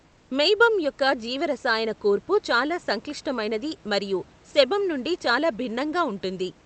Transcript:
Meibum యొక్క జీవరసాయన కూర్పు చాలా సంక్లిష్టమైనది మరియు సెబమ్ నుండి చాలా భిన్నంగా ఉంటుంది.